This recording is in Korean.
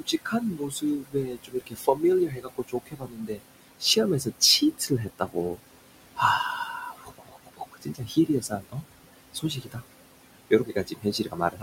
솔직한 모습에 좀 이렇게 familiar 해 갖고 좋게 봤는데 시험에서 치트를 했다고. 아, 진짜 히리어산 어? 소식이다. 이렇게까지 현실이가 말을